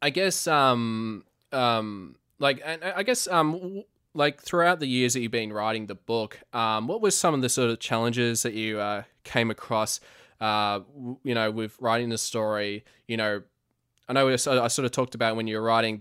I guess um, um, like and I guess um, like throughout the years that you've been writing the book, um, what were some of the sort of challenges that you uh, came across? Uh, you know, with writing the story, you know, I know I sort of talked about when you were writing